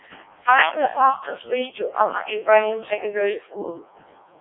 find the fastest way to Ahmad Ibrahim Secondary School